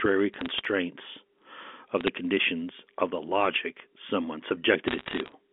constraints of the conditions of the logic someone subjected it to.